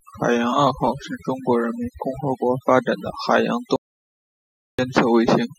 海洋二号是中华人民共和国发展的海洋动监测卫星